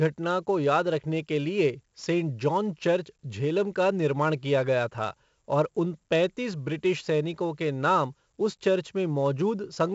घटना को याद रखने के लिए सेंट जॉन चर्च झेलम का निर्माण किया गया था और उन पैंतीस ब्रिटिश सैनिकों के नाम उस चर्च में मौजूद